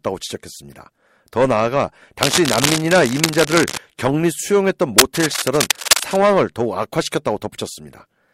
지적했습니다. 더 나아가 당시 난민이나 이민자들을 격리 수용했던 모텔 시설은 상황을 더욱 악화시켰다고 덧붙였습니다.